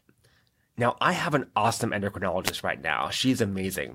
Now, I have an awesome endocrinologist right now. She's amazing.